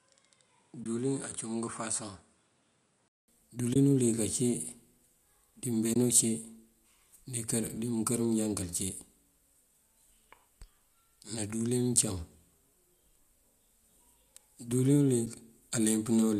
Díwëlin acum ngëfasoŋ: díwëlin uliyëk ací, dí mbeno cí, di mënkër mënjankal ací ná díwëlin mëncam. Díwëlin uliyëk aleempëna